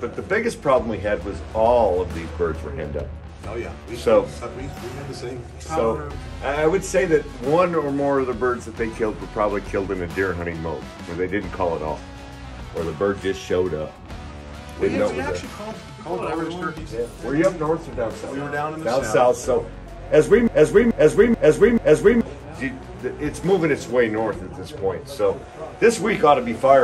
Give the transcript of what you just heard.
But the biggest problem we had was all of these birds were hemmed up. Oh yeah. We, so we, we have the same. So I would say that one or more of the birds that they killed were probably killed in a deer hunting mode, where they didn't call it off, or the bird just showed up. We, didn't we actually called, called oh, average turkeys. Yeah. Were you up north or down south? We were down in the down south. south. So as we move It's moving its way north at this point. So this week ought to be fire